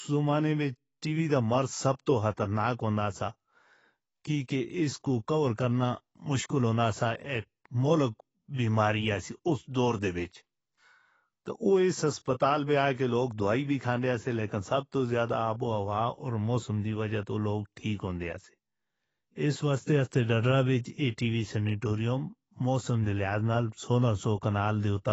زمانے وچ T V دا مرس سب تو ہتھرناک ہندا سا کی کہ اس کو کور کرنا مشکل ہندا سا۔ ایک ملک بیماری ہے اس دور دے وچ تو وہ اس اسپتال بھی آئے کہ لوگ دوائی بھی کھاندے ہسے لیکن سب تو زیادہ اب و ہوا اور موسم دی وجہ تو لوگ ٹھیک ہندے ہسے۔ اس واستے اس دے ڈڑڈا وچ ٹی وی سینٹوریم موسم دی لحاظ نال سنہ سو کنال دے اتا